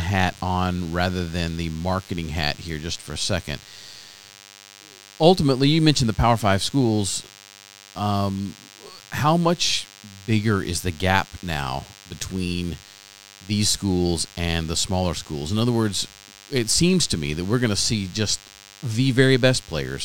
hat on rather than the marketing hat here just for a second. Ultimately, you mentioned the Power Five schools. Um, how much bigger is the gap now between these schools and the smaller schools? In other words, it seems to me that we're going to see just the very best players,